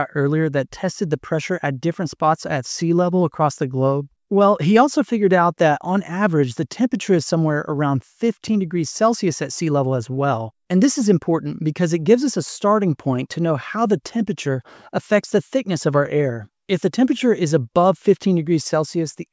earlier that tested the pressure at different spots at sea level across the globe? Well, he also figured out that on average, the temperature is somewhere around 15 degrees Celsius at sea level as well. And this is important because it gives us a starting point to know how the temperature affects the thickness of our air. If the temperature is above 15 degrees Celsius, the